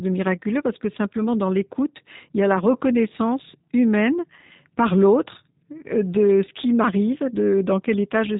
de miraculeux parce que simplement dans l'écoute, il y a la reconnaissance humaine par l'autre euh, de ce qui m'arrive, de dans quel état je